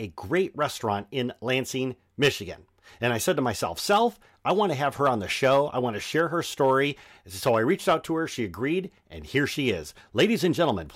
a great restaurant in Lansing, Michigan. And I said to myself, Self, I want to have her on the show. I want to share her story. So I reached out to her. She agreed, and here she is. Ladies and gentlemen,